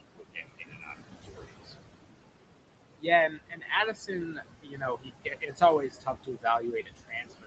up with him in and out of those breaks. Yeah, and, and Addison, you know, he it's always tough to evaluate a transfer. He